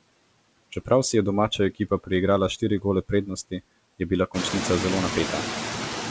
Čeprav si je domača ekipa priigrala štiri gole prednosti, je bila končnica zelo napeta.